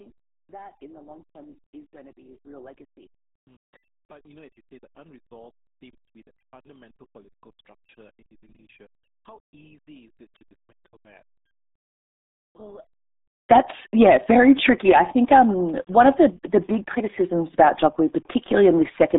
think that in the long term is, is going to be his real legacy. Mm. But you know, as you say, the unresolved seems to be the fundamental political structure in Indonesia. How easy is it to dismantle that? Well, that's yeah, very tricky. I think um, one of the the big criticisms about Jokowi, particularly in this second